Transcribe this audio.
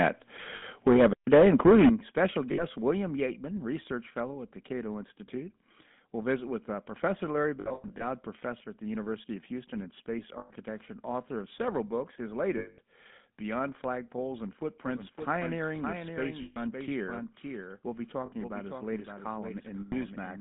We have today, including special guest William Yeatman, research fellow at the Cato Institute. We'll visit with uh, Professor Larry Bell, endowed professor at the University of Houston in space architecture and author of several books. His latest, Beyond Flagpoles and Footprints Pioneering the Space Frontier, we'll be talking about his latest column in Newsmax